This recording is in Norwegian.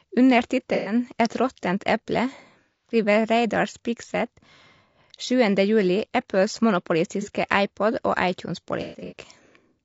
Under tittelen «Et råttent eple» beskriver Reidar Spigseth 7. juli Apples monopolistiske iPod- og iTunes-politikk.